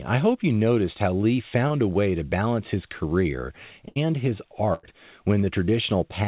I hope you noticed how Lee found a way to balance his career and his art when the traditional